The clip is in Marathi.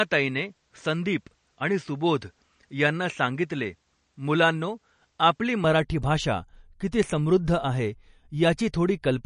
मीनाताईने संदीप आणि सुबोध यांना सांगितले मुलांनो आपली मराठी भाषा किती समृद्ध आहे याची थोडी कल्पना